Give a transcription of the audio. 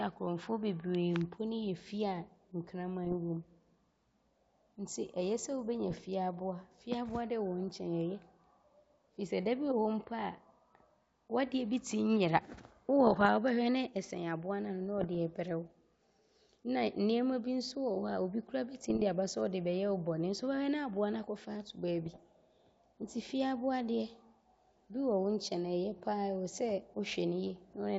akorɔmfoɔ bebree yɛ fie a nkramane wom nti ɔyɛ sɛ wobɛnya fie aboa. Fie aboa deɛ wɔ wo nkyɛne a, ɔyɛ firi sɛ da bi wɔ hɔ a w’adeɛ bi tim yera. Wowɔ hɔ ara wobɛhwɛ ne ɔsɛne aboa no ano ne ɔde ɔɔbrɛ wo. Na nnoɔma bi so wɔ hɔ a obi koraa bɛtim de aba sɛ ɔde ɔɔbɛyɛ wo bɔne so wobɛhwɛ ne aboa no akɔfa ato baabi nti fie aboa deɛ, bi wɔ wo nkyɛne a, ɔyɛ pa ara ɔwɔ sɛ wohwɛ ne yie ne wo ne